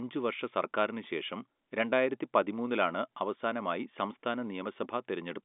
അഞ്ചുവർഷ സർക്കാരിന് ശേഷം രണ്ടായിരത്തി പതിമൂന്നിലാണ് അവസാനമായി സംസ്ഥാന നിയമസഭാ തിരഞ്ഞെടുപ്പ്